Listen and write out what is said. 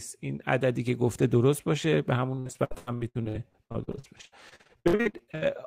نیست این عددی که گفته درست باشه به همون نسبت هم میتونه نادرست باشه ببین